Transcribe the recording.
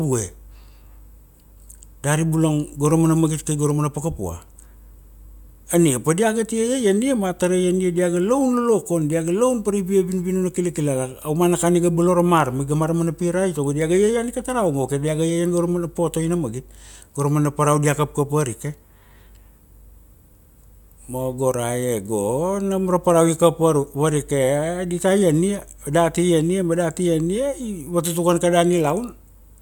vue. dari bula go ra mana magit kai ra mana paka-pua. ania pa diaga tia iaiania ma a tarai ania diaga laun lolokon diaga laun pa ra ivia vinvinun na kilakilala, aumana kan iga bolo ra mar, ma iga mar ma i pirai tago diaga iaian ika tara uma kir diaga iaian gora mana po-otoi na na magit. gora mana parau dia kapkap warike. ma go ra e go nam ra parau i kap kap waru warike dita ian ia. dati ian ia ma dati ian ia i watutukan kada nilaun